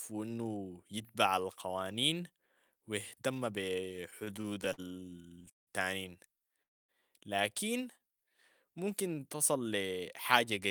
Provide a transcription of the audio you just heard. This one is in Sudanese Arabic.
و انو يتبع القوانين و يهتم بي حدود ال- التانين، لكن ممكن تصل لي حاجة